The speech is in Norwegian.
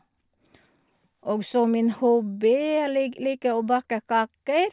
Og så min hobby, jeg lik liker å bake kaker.